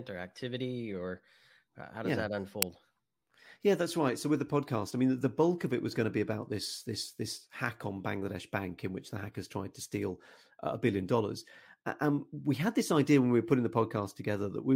or activity or how does yeah. that unfold? Yeah, that's right. So with the podcast, I mean, the bulk of it was going to be about this this this hack on Bangladesh Bank, in which the hackers tried to steal uh, a billion dollars. And we had this idea when we were putting the podcast together that we